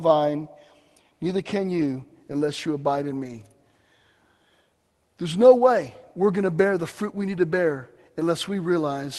vine, neither can you unless you abide in me. There's no way we're going to bear the fruit we need to bear unless we realize